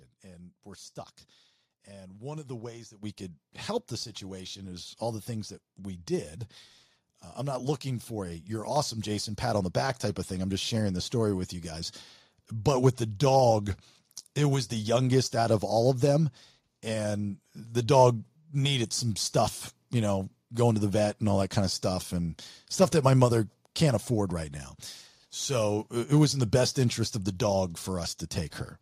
and we're stuck. And one of the ways that we could help the situation is all the things that we did. Uh, I'm not looking for a "you're awesome, Jason," pat on the back type of thing. I'm just sharing the story with you guys. But with the dog, it was the youngest out of all of them, and the dog needed some stuff you know, going to the vet and all that kind of stuff and stuff that my mother can't afford right now. So uh, it was in the best interest of the dog for us to take her.